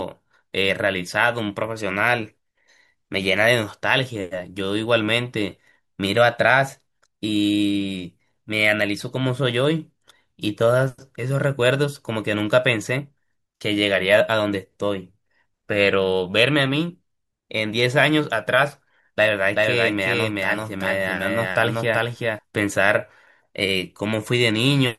eh, realizado, un profesional me llena de nostalgia. Yo igualmente miro atrás y me analizo cómo soy hoy y todos esos recuerdos como que nunca pensé que llegaría a donde estoy. Pero verme a mí en 10 años atrás, la verdad es que me da nostalgia, me da nostalgia pensar eh, cómo fui de niño